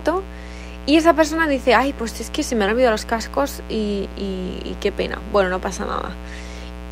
y esa persona dice, ay, pues es que se me han olvidado los cascos y qué pena, bueno, no pasa nada.